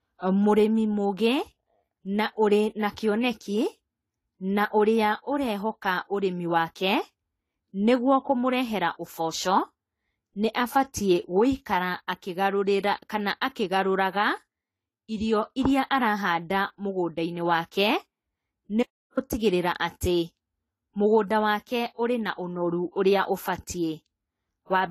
Mũrĩmi mũgĩ na ũrĩ na kĩoneki na ũrĩa ũrehoka ũrĩmi wake nĩguo kũmũrehere ũboco nĩabatie gũikara akĩgarũrĩra kana akĩgarũraga irio iria arahanda mũgũndainĩ wake nĩguo gũtigĩrĩra atĩ mũgũnga wake ũrĩ na ũnoru ũrĩa ũbatie,